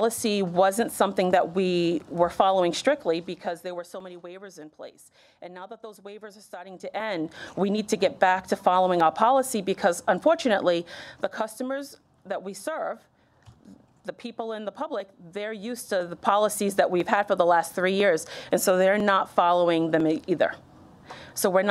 policy wasn't something that we were following strictly because there were so many waivers in place. And now that those waivers are starting to end, we need to get back to following our policy because unfortunately, the customers that we serve the people in the public, they're used to the policies that we've had for the last three years, and so they're not following them either. So we're